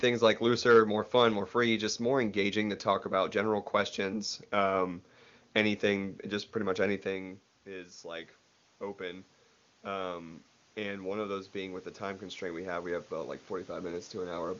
things like looser more fun more free just more engaging to talk about general questions um, anything just pretty much anything is like open um, and one of those being with the time constraint we have we have about like 45 minutes to an hour